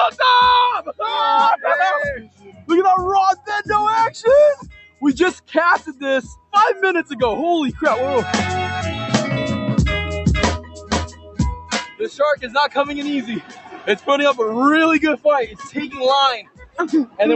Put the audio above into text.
hooked up! Look at that rod bendo action! We just casted this five minutes ago. Holy crap, whoa. The shark is not coming in easy. It's putting up a really good fight. It's taking line, and then